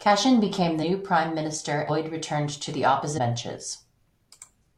Cashin became new Prime Minister Lloyd returned to the opposition benches.